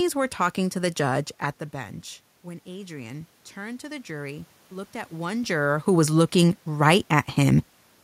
were talking to the judge at the bench when Adrian turned to the jury, looked at one juror who was looking right at him,